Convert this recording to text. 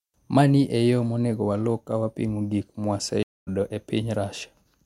"Mani e yo monego waluw ka wapimo gik mwaseyudo e piny Russia.